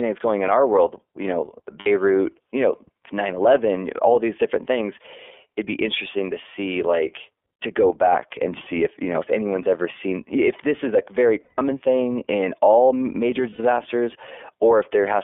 that's going in our world, you know, Beirut, you know, 9-11 all these different things it'd be interesting to see like to go back and see if you know if anyone's ever seen if this is a very common thing in all major disasters or if there has